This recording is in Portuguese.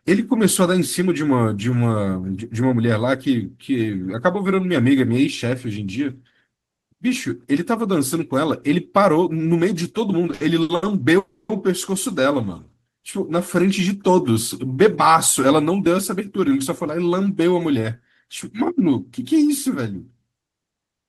ele começou a dar em cima de uma, de uma, de de uma mulher lá que, que acabou virando minha amiga, minha ex-chefe hoje em dia. Bicho, ele tava dançando com ela, ele parou no meio de todo mundo, ele lambeu o pescoço dela, mano. Tipo, na frente de todos, bebaço, ela não deu essa abertura, ele só foi lá e lambeu a mulher. Tipo, mano, que que é isso, velho?